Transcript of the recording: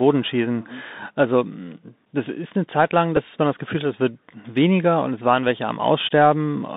Boden schießen. Also das ist eine Zeit lang, dass man das Gefühl hat, es wird weniger und es waren welche am Aussterben.